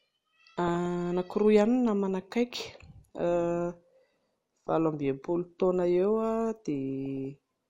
Anankiroa ihany ny namana akaiky, valo amby enimpolo taona eo dia